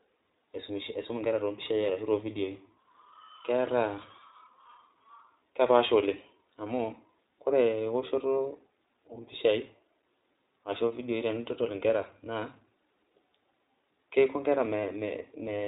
aisum nkera too mpisha ashu too videoi. keeta kepaasha oleng. amu ore eoshoto oo mpishai ashu, videoi tenintodol nkera naa kepuo nkera, mme mme